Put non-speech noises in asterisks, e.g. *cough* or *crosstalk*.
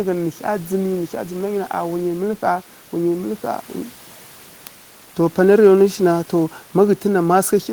gha na nǝ hya dzǝmǝ nǝ hya dzǝmǝ nwa ghǝnyi na *hesitation* wa nyi mǝlǝ ƙha, wa nyi mǝlǝ ƙha *hesitation* to panarǝ ya ra nwu shina to ma ghǝtun na má sǝgha hyi